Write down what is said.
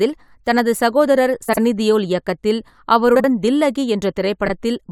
தனது சகோதரர் சன்னி தியோல் இயக்கத்தில் அவருடன் தில்லகி என்ற திரைப்படத்தில்